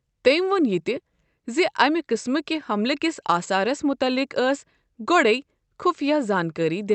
تٔمۍ وون یہِ تہِ زِ اَمہِ قٕسمہٕ کہِ حملہٕ کِس آثارس مُتعلِق ٲس گۄڈَے خُفیہ زانكٲری